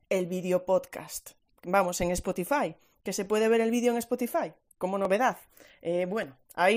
el vídeo podcast. Vamos, en Spotify, que se puede ver el vídeo en Spotify, como novedad. Eh, bueno, Ahí,